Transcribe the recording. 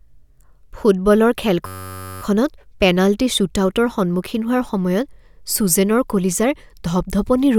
ফুটবলৰ খেলখনত পেনাল্টি শ্বুটআউটৰ সন্মুখীন হোৱাৰ সময়ত চুজেনৰ কলিজাৰ ধপধপনি